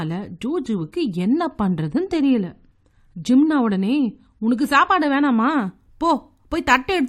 ஜோஜுவுக்கு என்ன பண்ணுறதுன்னு தெரியல ஜிம்னா உடனே உனக்கு சாப்பாடு வேணாமா போ போய் தட்டை